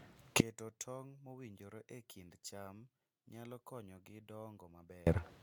Keto tong' mowinjore e kind cham nyalo konyogi dongo maber.